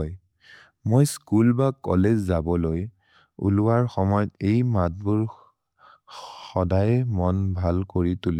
होइ। मोइ स्कुल् ब कोलेज् जबोलोइ, उलुअर् हमैद् एइ मथ् बोर् खदये मोन्द् भल् कोरि